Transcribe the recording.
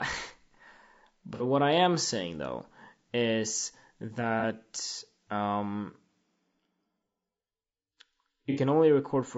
but what i am saying though is that um, you can only record for